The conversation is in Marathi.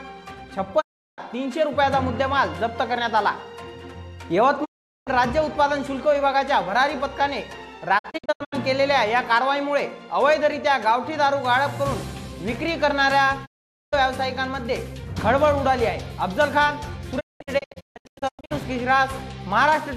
छप्पन तीनशे रुपयाचा मुद्देमाल जप्त करण्यात आला यवतमाळ राज्य उत्पादन शुल्क विभागाच्या भरारी पथकाने रात्री दरम्यान केलेल्या या कारवाईमुळे अवैधरित्या गावठी दारू गाळप करून विक्री करणाऱ्या व्यावसायिकांमध्ये खळबळ उडाली आहे अफजल खान सुरेश चिडे यांच्यासह मी ऋषिकेश रास महाराष्ट्र